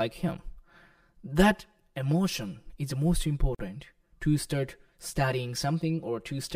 like him that emotion is the most important to start studying something or to